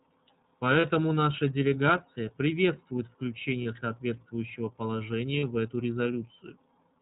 Поэтому наша делегация приветствует включение соответствующего положения в эту резолюцию.